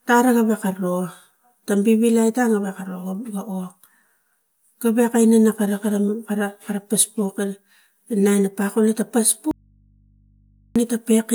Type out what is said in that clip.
Tara awek kam ro tang bivilai tang gavek kamro ro gogok gavek kam kara poskau kam neni pakole ta paskuk ta pek